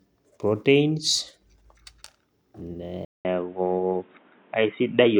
proteins neeku aisidai